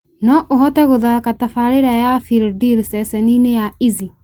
no ũhote gũthaaka tabarĩra ya feel dil ceceni-inĩ ya easy